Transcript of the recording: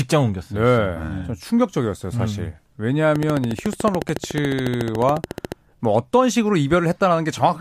직장 옮겼어요. 네. 네. 충격적이었어요, 사실. 음. 왜냐하면 이 휴스턴 로켓츠와 뭐 어떤 식으로 이별을 했다라는 게 정확하게